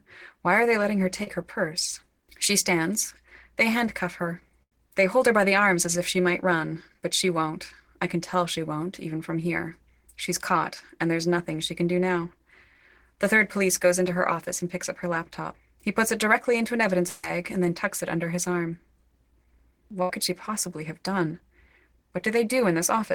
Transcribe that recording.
Why are they letting her take her purse? She stands. They handcuff her, they hold her by the arms as if she might run, but she won't. I can tell she won't, even from here. She's caught, and there's nothing she can do now. The third police goes into her office and picks up her laptop. He puts it directly into an evidence bag and then tucks it under his arm. What could she possibly have done? What do they do in this office,